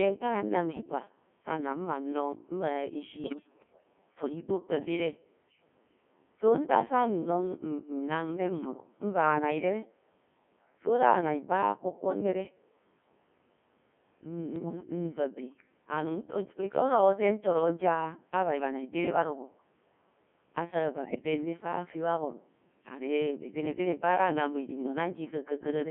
then kana nang higwa saa na ma roong ma shii fon iboke baree soo nta saa roo nang bhoro nva anai re saa ra anai ba kwọ kwọ nere mm mva bee anum nto bee oro zee nto ro ja abee banai bee re bharohon asaa vaa bheven saa fi bho abhoro aree bhevenevene baa ra na bee maa onang je kakaka re